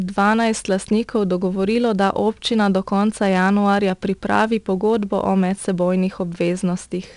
dvanajst lastnikov dogovorilo, da občina do konca januarja pripravi pogodbo o medsebojnih obveznostih.